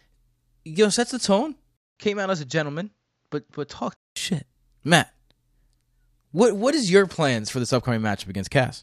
you know, sets the tone. Came out as a gentleman, but but talked his shit. Matt, what what is your plans for this upcoming matchup against Cass?